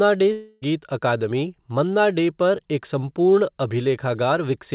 day संगीत अकादमी मन्ना डे पर एक संपूर्ण अभिलेखागार विकसित